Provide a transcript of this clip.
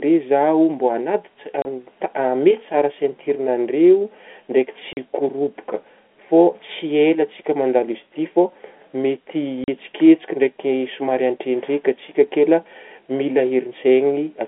andre zaho mbô amehy tsara sentiranandreo ndraiky tsy hikoroboka fô tsy ela tsika mandalo izy ty fô mety hetsiketsiky ndraiky somary andrendreka tsika ke la mila herin-tsaigna